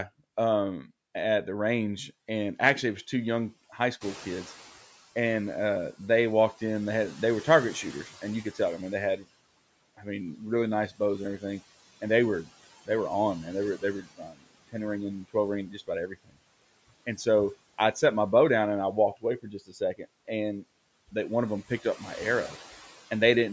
um, at the range, and actually it was two young high school kids, and uh, they walked in. They had they were target shooters, and you could tell. I mean, they had, I mean, really nice bows and everything, and they were they were on man. They were they were um, ten ring and twelve ring, just about everything. And so I set my bow down and I walked away for just a second, and that one of them picked up my arrow, and they didn't